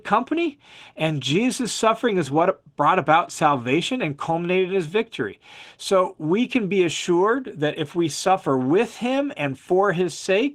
company. And Jesus' suffering is what brought about salvation and culminated in his victory. So we can be assured that if we suffer with him and for his sake,